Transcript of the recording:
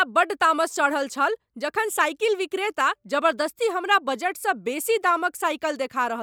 बड्ड तामस चढ़ल छल जखन साइकिल विक्रेता जबरदस्ती हमरा बजटसँ बेसी दाम क साइकिल देखा रहल